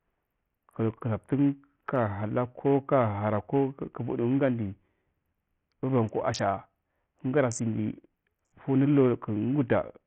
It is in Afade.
kao kasaftin kahala koka harko kupudu hundadi uburanko asha ngarasindi funulloratin guta